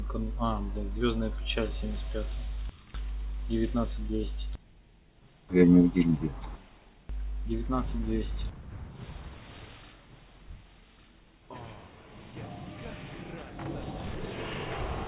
он, а, блядь, звездная печаль 75. 19200. Я не в гильдии. 19200.